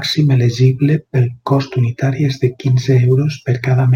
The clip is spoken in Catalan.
màxim elegible pel cost unitari és de quinze euros per cada